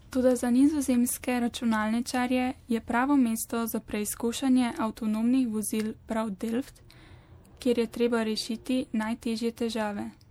Toda za nizozemske računalničarje je pravo mesto za preizkušanje avtonomnih vozil prav Delft, kjer je treba rešiti najtežje težave.